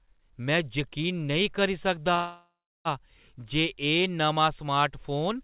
में जकीन नेईं करी सकदा जे एह् नमां स्मार्टफोन